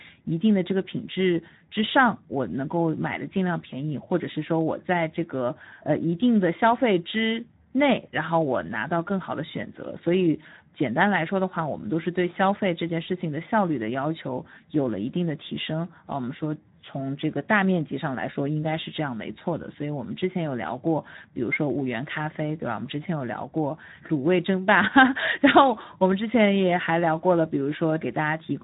一定的这个品质之上，我能够买的尽量便宜，或者是说我在这个呃一定的消费之。内，然后我拿到更好的选择，所以简单来说的话，我们都是对消费这件事情的效率的要求有了一定的提升啊。我们说从这个大面积上来说，应该是这样没错的。所以我们之前有聊过，比如说五元咖啡，对吧？我们之前有聊过卤味争霸，然后我们之前也还聊过了，比如说给大家提